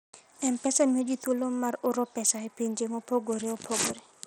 M-Pesa miyo ji thuolo mar oro pesa e pinje mopogore opogore.